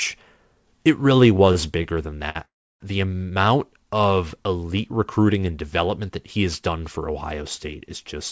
it really was bigger than that. The amount of elite recruiting and development that he has done for Ohio State is just